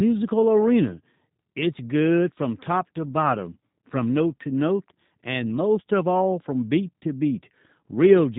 musical arena, it's good from top to bottom, from note to note, and most of all from beat to beat. Real